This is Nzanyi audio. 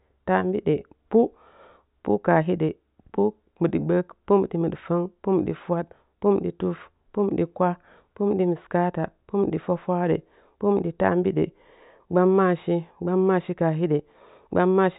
taambidə, pu, pu kaa hidə, pukaa gbak, pu kaa mɨɗfəng, pu kaa fwaɗ, pu kaa tuf mu kaa kwah, pukaa mɨs kaata, pulaa fwa fwaɗə pukaatambi də, gbammaashi, gbammashi ka a hidə, gbammashi